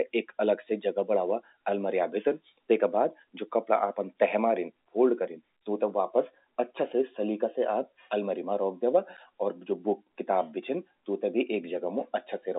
एक अलग से जगा बणावा अलमर्या भितर। तेका बाद ज्वो कपड़ा आपन तह मारिन, तूंते वापस अच्छा से सलीका से आप अलमरि मां रौख द्यवा। और ज्वो किताब भी छिन तूंते अच्छा से एक जगा मूं